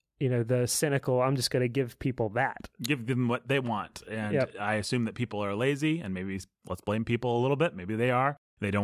you know the cynical i'm just going to give people that give them what they want and yep. i assume that people are lazy and maybe let's blame people a little bit maybe they are they don't